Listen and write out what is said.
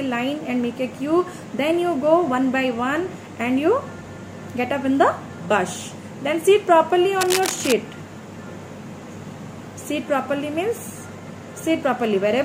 line and make a queue then you go one by one and you get up in the bus then sit properly on your seat sit properly means sit properly wherever